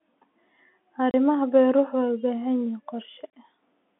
Arrimaha beeruhu waxay u baahan yihiin qorshe.